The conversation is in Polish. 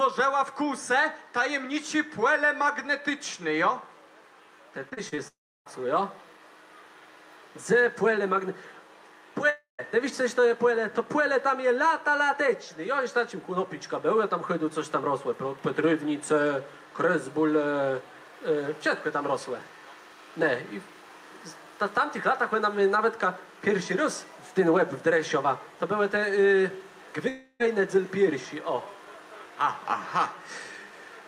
wytworzyła w kuse tajemniczy płele magnetyczny, jo? Te tyś jest kacu, jo? Ze puele magne... Płele! te wiesz coś to je puele? To puele tam je lata lateczny. Ja już tam kunopiczka był, ja tam chydu coś tam rosłe. Petrywnice, kresbule, e, e tam rosłe. Ne, i w tamtych latach, nam nawet ka pierwszy raz w ten łeb w Dresiowa, to były te y, gwizdny łejne piersi, o. A, aha.